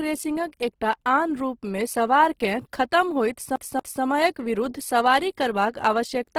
रेसिङ्गक एकटा आन रूपमे सवारकेँ खतम होयत समयक विरूद्ध सवारी करबाक आवश्यकता